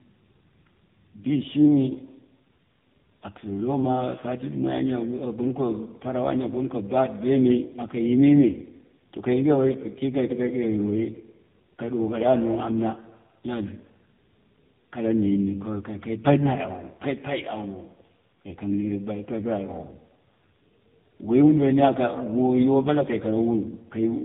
bishimi bma sati ɗumai anya banto parau banko bat bemei aka yimi me to yinge wei ki kai takai kai nzei, kaɗu wo ko ɗa nong amma lahi, kara nenni kawai, kai pai pai awowo, pai pai awowo, kai kang nen pai pai awowo, woi woduwo niniu aka bau yiwo ɓala kai kara wuru, kai